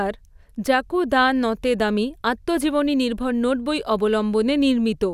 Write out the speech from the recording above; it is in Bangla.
"জাক্যু দ্য নঁতে দ্যমি", আত্মজীবনী নির্ভর নোটবই অবলম্বনে নির্মিত।